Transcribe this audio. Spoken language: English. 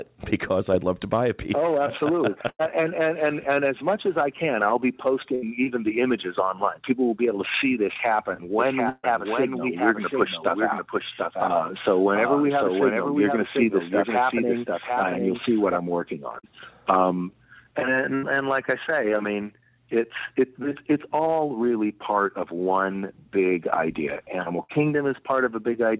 it because I'd love to buy a piece. Oh, absolutely! and, and and and as much as I can, I'll be posting even the images online. People will be able to see this happen when we have a signal. We're going to push stuff out. Uh, so whenever we have a signal, you're going to see this stuff happening, uh, and you'll see what I'm working on. Um, and, and like I say, I mean, it's it, it, it's all really part of one big idea. Animal Kingdom is part of a big